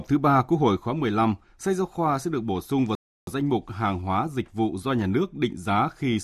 thứ ba Quốc hội khóa 15, sách giáo khoa sẽ được bổ sung vào danh mục hàng hóa dịch vụ do nhà nước định giá khi